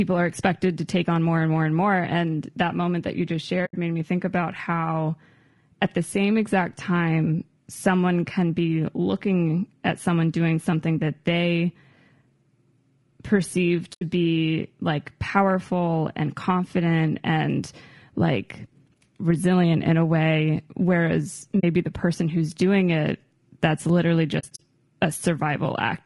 people are expected to take on more and more and more. And that moment that you just shared made me think about how, at the same exact time, someone can be looking at someone doing something that they perceive to be like powerful and confident and like resilient in a way whereas maybe the person who's doing it that's literally just a survival act